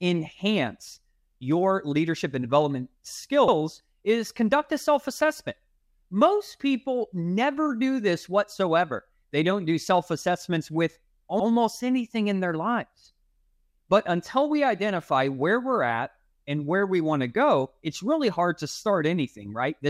enhance your leadership and development skills is conduct a self assessment. Most people never do this whatsoever. They don't do self assessments with almost anything in their lives. But until we identify where we're at and where we want to go, it's really hard to start anything, right?